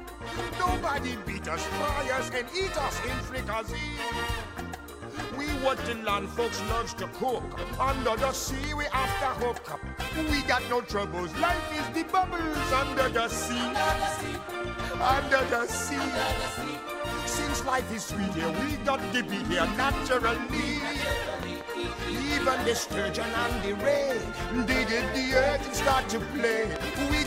Nobody beat us, fry us, and eat us in fricassee. We what the land folks loves to cook. Under the sea, we after hook. up. We got no troubles. Life is the bubbles under the sea. Under the sea. Since life is sweet here, we got to be here naturally. Even the sturgeon and the ray dig in the earth and start to play. We